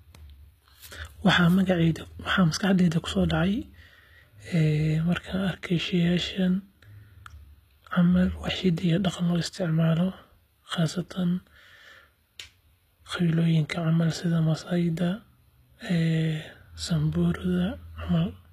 Waxaa maskaxdeyda kusoo dacaaya markaan arko sawiirkaan wax hidaha iyo daqanka loo isticmaali sida masaayda iyo Samburu.